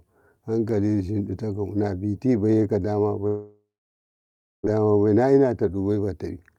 hankalisu hinditako nabitibaye kadamabai naina taubai fatayi